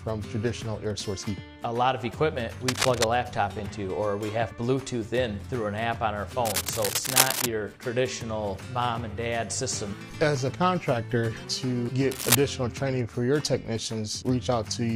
from traditional air source heat. A lot of equipment we plug a laptop into or we have Bluetooth in through an app on our phone. So it's not your traditional mom and dad system. As a contractor, to get additional training for your technicians, reach out to